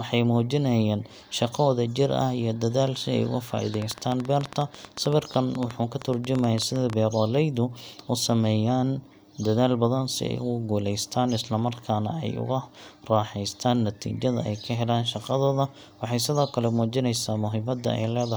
waxay muujiyeen shaqo wadajir ah iyo dadaal si ay uga faa’iidaystaan beerta. Sawirkan wuxuu ka tarjumayaa sida beeraleydu u sameeyaan dadaal badan si ay ugu guuleystaan, isla markaana ay ugu raaxeystaan natiijada ay ka helaan shaqadooda. Waxay sidoo kale muujinaysaa muhiimada ay leedahay